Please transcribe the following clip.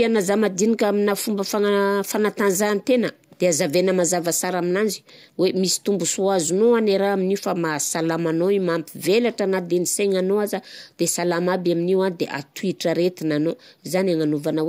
zamadiniky amina fomba fagna- fagnantanjahantena de azavaina mazava sara aminanzy hoe misy tombonsoa azonao ane raha io fa mahasalama anaô io, mampivelatra na de ny saignanao aza de salama aby amin'io an de ahatohitra aretina anao, zany agnanaovanà